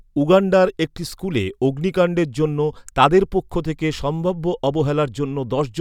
উগান্ডার একটি স্কুলে অগ্নিকাণ্ডের জন্য তাদের পক্ষ থেকে সম্ভাব্য অবহেলার জন্য দশজনকে